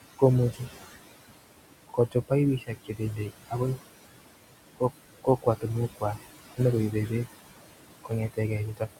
komuchi kochop paipishek chependi ako kokwatunwekwa sinyokoipe beek kong'eteke yutok